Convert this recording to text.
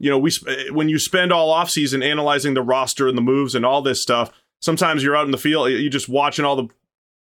You know, we eh, when you spend all offseason analyzing the roster and the moves and all this stuff, sometimes you're out in the field, eh, you're just watching all the